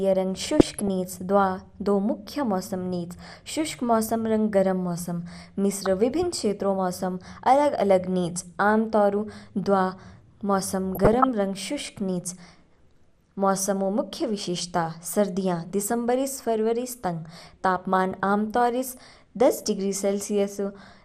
रंग शुष्क निच, दवा दो मुख्य मौसम निच, शुष्क मौसम रंग गर्म मौसम। मिस्र विभिन्न क्षेत्रों मौसम अलग-अलग निच, आम तौर ऊ दवा मौसम गर्म रंग शुष्क निच। मौसम ऊ मुख्य विशेषता, सर्दियाँ, दिसंबर ईस फरवरीस तंग, तापमान आमतौरिस दस डिग्री सेलसियस ऊ